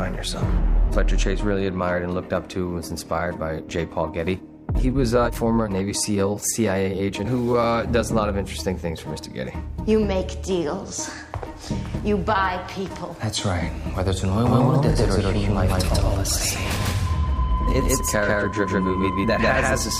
find your son. Fletcher Chace really admired and looked up to and was inspired by J. Paul Getty. He was a former Navy SEAL, CIA agent who uh, does a lot of interesting things for Mr. Getty. You make deals. You buy people. That's right. Whether it's an oil well in the desert or human life, it's all the same. It's a character-driven movie that has the